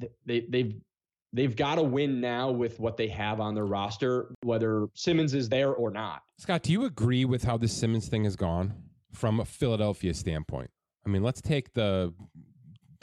they they've they've got to win now with what they have on their roster, whether Simmons is there or not. Scott, do you agree with how the Simmons thing has gone from a Philadelphia standpoint? I mean, let's take the